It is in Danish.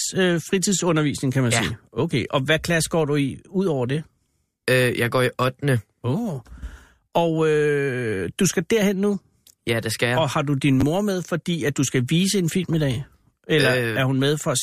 øh, fritidsundervisning, kan man ja. sige? Okay, og hvad klasse går du i ud over det? Øh, jeg går i 8. Åh. Oh. Og øh, du skal derhen nu? Ja, det skal jeg. Og har du din mor med, fordi at du skal vise en film i dag? Eller øh... er hun med for at